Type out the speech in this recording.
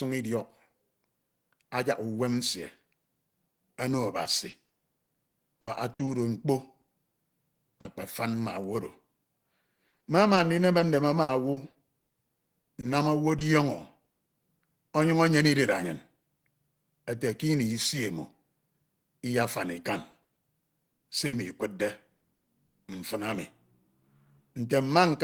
idiok, ayak uwem nsie ono Abasi mbak etudo mkpo akpafan ma owu oro mmema ndineme nneme ma owu nnam owu ọdiọñọ onyuñ enyene idirianyen ete ke ini isi imo iyefan ikin se imo ikudde mfin ami. Nte mma